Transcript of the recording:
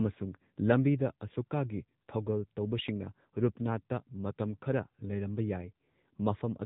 ꯑꯃꯁꯨꯡ ꯂꯝꯕꯤꯗ, ꯑꯁꯣꯀꯥꯒꯤ ꯊꯧꯒꯜ ꯇꯧꯕꯁꯤꯡꯅ ꯔꯨꯞꯅꯥꯊꯇ ꯃꯇꯝ ꯈꯔ ꯂꯩꯔꯝꯕ ꯌꯥꯏ꯫ ꯃꯐꯝ